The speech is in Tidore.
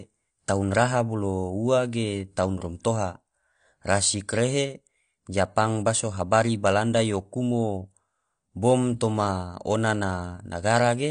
tahun raha bolo ua ge tahun romtoha rasi karehe japang baso habari balanda yo kumo bom toma ona na nagara